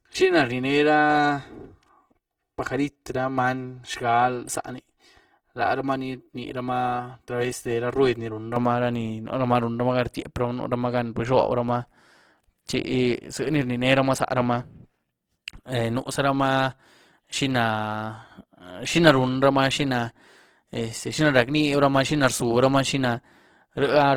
Xi na rníneraa pajarit, raa many xhgaa zaání, laramaa ní rniramaa atraves de raa ruidy ní runramaa, raa ní nuramaa runramaagan rtyiepramaa nuramaa runramaagan rguzhoobramaa, chi zyiení rníneraa zaáramaa, eh nuzaáramaa xi naa xi naa runramaa, xi na eh xi na rac´nibyebrumaa, xi na rzuramaa xi na, rieah